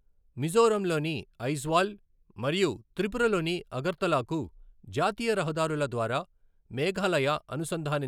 మిజోరంలోని ఐజ్వాల్ మరియు త్రిపురలోని అగర్తలాకు జాతీయ రహదారుల ద్వారా మేఘాలయ అనుసంధానించబడింది.